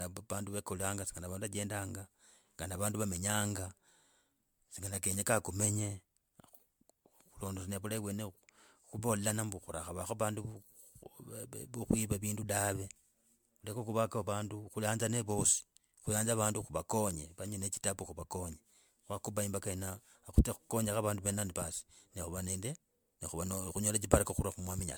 vandu vekulanga, singana valajendaga ngana vandu vamenyanga singana kenyaka kumenye khu khulondonya bulahi uwene kubalana mbu khulakabaka vandu bwa kwiba vindu dave kuleka kuvako vandu bwo kwiba vindu dave, kuleka kuvaka vandu khuyanzane vasi khuyanze vandu ku vakonye vanyi nechitabu kuvakonye kwakuba imbaga yenayo khudzia khukonya vandu venavo ni baas ne khuva yenayo khudzia khukonya vandu venavo ni baas ne khuva nende ne khuva khunyola tsibaraka kutula ku